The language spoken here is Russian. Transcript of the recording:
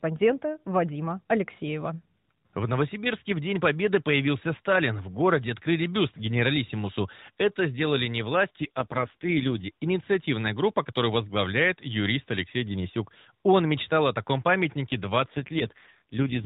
корреспондента Вадима Алексеева. В Новосибирске в День Победы появился Сталин. В городе открыли бюст генералиссимусу. Это сделали не власти, а простые люди. Инициативная группа, которую возглавляет юрист Алексей Денисюк. Он мечтал о таком памятнике 20 лет. Люди